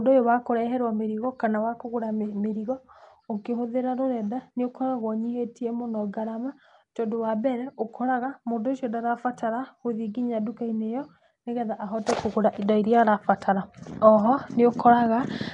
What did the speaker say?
ũndũ ũyũ wa kũreherwo mĩrigo ,kana kũgũra mĩrigo, ũkĩhũthĩra rũrenda nĩ ũkoragwo ũnyihĩtie mũno ngarama. Tondũ wa mbere, ũkoraga atĩ mũndũ ũcio ndarabatara gũthiĩ ndũka-inĩ ĩyo nĩgetha ahote kũgũra indo iria arabatara, oho nĩ ũkoraga,